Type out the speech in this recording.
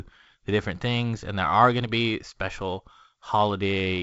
the different things and there are going to be special holiday